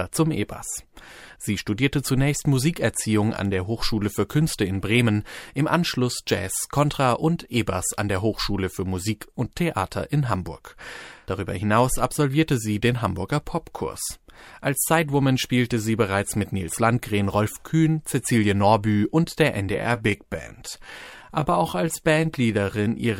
zum E-Bass. Sie studierte zunächst Musikerziehung an der Hochschule für Künste in Bremen, im Anschluss Jazz, Contra und E-Bass an der Hochschule für Musik und Theater in Hamburg. Darüber hinaus absolvierte sie den Hamburger Popkurs. Als Sidewoman spielte sie bereits mit Nils Landgren, Rolf Kühn, Cecilie Norbü und der NDR Big Band. Aber auch als Bandleaderin